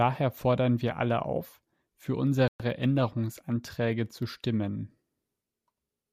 Daher fordern wir alle auf, für unsere Änderungsanträge zu stimmen.